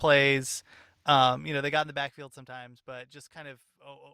plays. Um, you know, they got in the backfield sometimes, but just kind of o-